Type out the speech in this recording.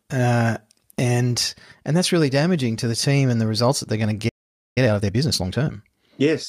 uh, and and that's really damaging to the team and the results that they're going to get out of their business long term. Yes,